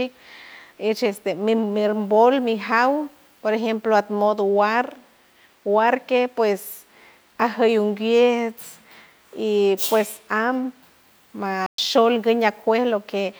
esh este mirvold mijaw por ejemplo at modo guar, guar que pues ajûy unguiets y pues am ma shold guña cuej lo que